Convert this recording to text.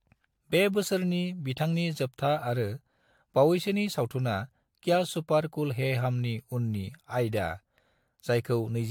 बे बोसोरनि बिथांनि जोबथा आरो बावैसोनि सावथुना क्या सुपर कूल है हमनि उननि आइदा, जायखौ